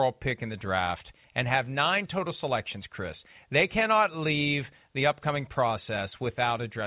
pick in the draft and have nine total selections, Chris, they cannot leave the upcoming process without